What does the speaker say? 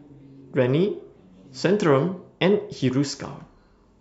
Rene Centrum and Hiruscar